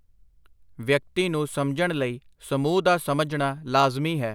ਵਿਅਕਤੀ ਨੂੰ ਸਮਝਣ ਲਈ ਸਮੂਹ ਦਾ ਸਮਝਣਾ ਲਾਜ਼ਮੀ ਹੈ.